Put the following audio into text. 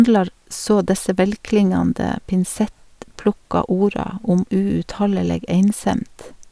Handlar så desse velklingande, pinsettplukka orda om uuthaldeleg einsemd?